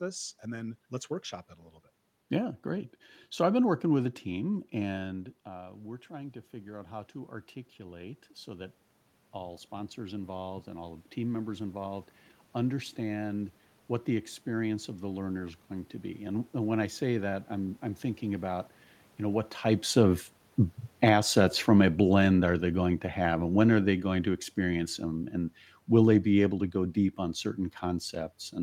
this and then let's workshop it a little bit. Yeah, great. So I've been working with a team, and uh, we're trying to figure out how to articulate so that all sponsors involved and all the team members involved understand what the experience of the learner is going to be. And, and when I say that, I'm I'm thinking about you know what types of assets from a blend are they going to have and when are they going to experience them and will they be able to go deep on certain concepts and